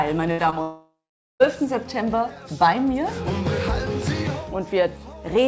meine Damen 12. September bei mir. Und wir